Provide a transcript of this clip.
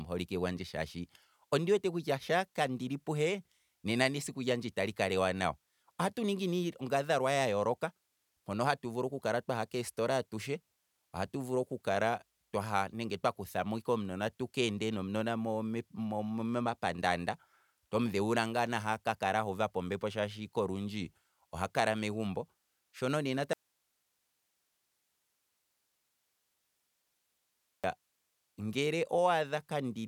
nomuholike gwandje shaashi ondi wete kutya shaa kandili puhe, nena nesiku lyandje itali kala ewaanwa, ohatu ningi ne iinyangadhalwa ya yooloka, mpono hatu vulu okukala twaha keesitola atushe, ohatu vulu okukala twaha, nenge twaku thamo ike omunona tu keende nomunona mo- mo- mo- moma pandaanda, tomu dhewula ngaa nahe aka kale uuvapo ombepo shaashi olundji oha kala megumbo, shono natango ngele owaadha kandili